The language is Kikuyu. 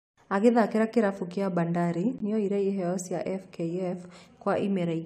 Agĩthakĩra kĩrabũ kĩa Bandari nĩoyire iheo cia FKF kwa imera